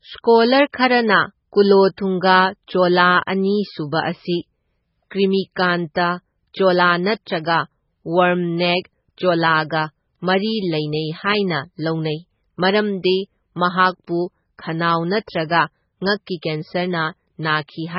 scholar ꯈꯔꯅ ꯀꯨꯂꯣꯊꯨꯡꯒ ꯆꯣꯂ ꯑꯅꯤ ꯁꯨꯕ ꯑꯁꯤ ꯀ꯭ꯔꯤꯃꯤꯀꯥꯟꯇ ꯆꯣꯂ ꯅꯠꯇ꯭ꯔꯒ ꯋꯥꯔꯝ ꯅꯦꯛ ꯆꯣꯂꯒ ꯃꯔꯤ ꯂꯩꯅꯩ ꯍꯥꯏꯅ ꯂꯧꯅꯩ, ꯃꯔꯝꯗꯤ ꯃꯍꯥꯛꯄꯨ ꯈꯅꯥꯎ ꯅꯠꯇ꯭ꯔꯒ ꯉꯛꯀꯤ ꯀꯦꯟꯁꯔꯅ ꯅꯥꯈꯤ